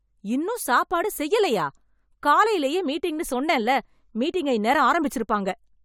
இன்னும் சாப்பாடு செய்யலையா காலையிலேயே மீட்டிங்னு சொன்னேன்ல மீட்டிங்க இந்நேரம் ஆரம்பிச்சிருப்பாங்க